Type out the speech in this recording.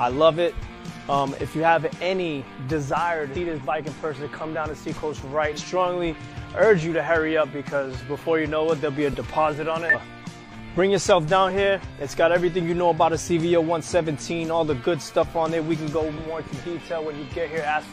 I love it. Um, if you have any desire to see this bike in person, come down to Seacoast right strongly urge you to hurry up because before you know it, there'll be a deposit on it uh, Bring yourself down here. It's got everything you know about a CVO 117, all the good stuff on there. We can go more into detail when you get here. Ask